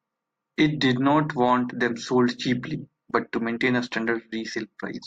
It did not want them sold cheaply but to maintain a standard resale price.